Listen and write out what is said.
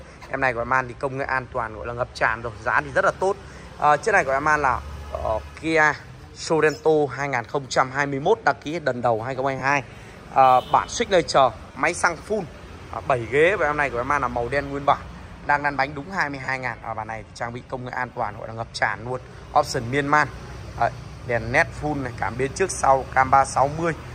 em này của em an thì công nghệ an toàn gọi là ngập tràn rồi giá thì rất là tốt à, chiếc này của em an là uh, Kia Sorento 2021 đăng ký đần đầu 2022 à, bản signature máy xăng full à, 7 ghế và em này của em mang là màu đen nguyên bản đang lăn bánh đúng 22 000 ở à, bản này thì trang bị công nghệ an toàn gọi là ngập tràn luôn option miên man à, đèn nét full này cảm biến trước sau cam 360